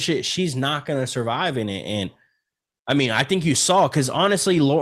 shit, she's not gonna survive in it. And I mean, I think you saw because honestly, Lauren